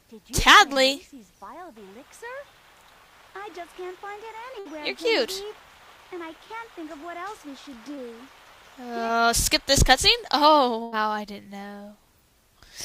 did you Tadley? Vial elixir? I just can't find it anywhere. You're cute. Dave, and I can't think of what else we should do. Uh, skip this cutscene? Oh, wow, I didn't know.